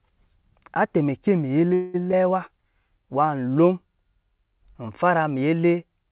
A tɛmɛkɛm miyɛlɛ lɛɛ wa, nwā nloo, n fara miyɛlɛ